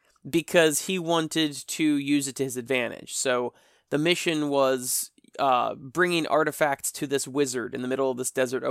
because he wanted to use it to his advantage. So the mission was uh, bringing artifacts to this wizard in the middle of this desert